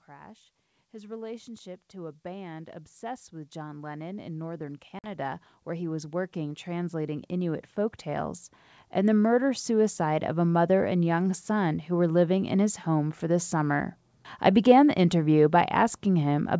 crash, his relationship to a band obsessed with John Lennon in northern Canada, where he was working translating Inuit folk tales, and the murder suicide of a mother and young son who were living in his home for the summer. I began the interview by asking him